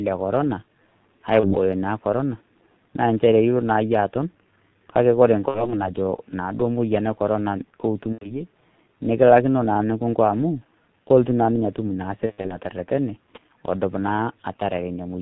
lecorona aibooyo naa corona, naa kelo naa aton ,kake ore naa najo corona ootum nikilaikino nikinkunaniko amu ,kelotu naa ninye atum sesen oteretene odup naa ataarare ina